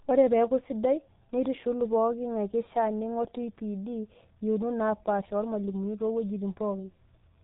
Ore peaku sidai, neitushulu pooking'ae, keishaa neing'orr TPD iyeunot naapasha oormalimuni toowejitin pookin.